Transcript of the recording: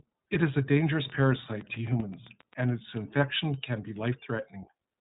It is a dangerous parasite to humans, and its infection can be life-threatening.